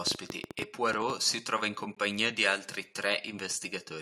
ospiti e Poirot si trova in compagnia di altri tre investigatori.